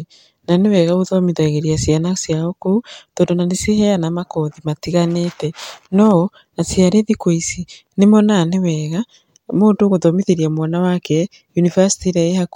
Na nĩ wega gũthomitagĩria ciana ciao kũu tondũ ona nĩ ciheanaga makothi matiganĩte. No aciari thikũ ici nĩ monaga nĩ wega mũndũ gũthomithĩria mwana wake yunibacĩtĩ ĩrĩa ĩĩ hakuhĩ